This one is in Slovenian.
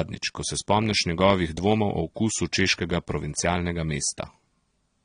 zadnjič, ko se spomniš njegovih dvomov o okusu češkega provincialnega mesta.